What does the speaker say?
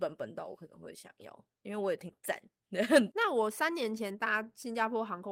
本本岛，我可能会想要，因为我也听赞。那我三年前搭新加坡航空